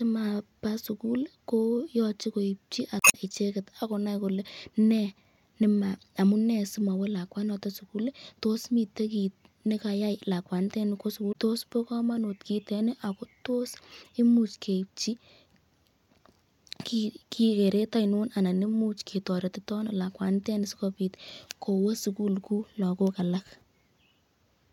chemaba sukul ko yoche koibchi icheket akonai kolee nee amunee simawo lakwanoton sukul, toos miten kiit nekayai lakwanitet kwoo sukul, toos boo komonut kiitet ak ko toos imuuch keibchi kereet ainon anan imuch ketoretitono lakwanitet sikobiit kowoo sukul kouu lokok alak.